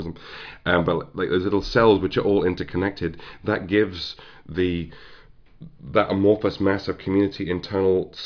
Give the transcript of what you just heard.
um, but like those little cells which are all interconnected, that gives the that amorphous mass of community internal